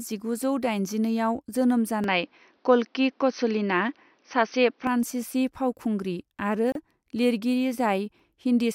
जिगुजौ दाइनजिनैआव जोनोम जानाय क'ल्कि क'चलिना सासे फ्रान्सीसी फावखुंग्रि आरो लिरगिरि जाय हिन्दी